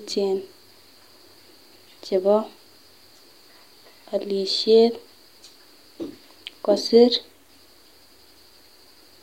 cheyechen chebo olishet kosir